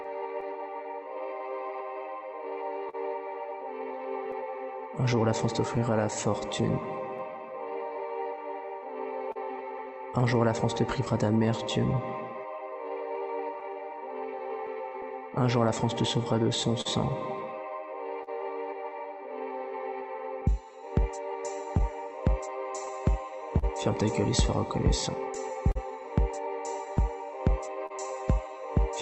Un jour la France t'offrira la fortune. Un jour la France te privera d'amertume. Un jour la France te sauvera de son sang. Ferme ta gueule et sois reconnaissant.